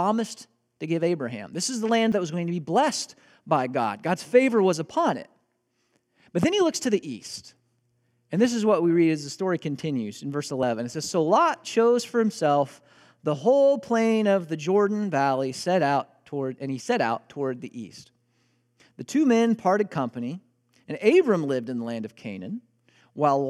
promised to give Abraham. This is the land that was going to be blessed by God. God's favor was upon it. But then he looks to the east and this is what we read as the story continues in verse 11. It says So Lot chose for himself the whole plain of the Jordan Valley, set out toward, and he set out toward the east. The two men parted company, and Abram lived in the land of Canaan, while